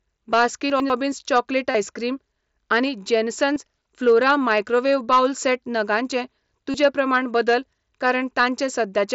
Baskin Robbins chocolate ice cream आनी Jansons Flora microwave bowl set नगांचें तुजें प्रमाण बदल कारण तांचे सद्याचे